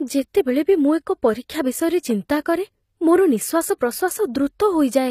ଯେତେବେଳେ ବି ମୁଁ ଏକ ପରୀକ୍ଷା ବିଷୟରେ ଚିନ୍ତା କରେ, ମୋର ନିଃଶ୍ୱାସପ୍ରଶ୍ୱାସ ଦ୍ରୁତ ହୋଇଯାଏ।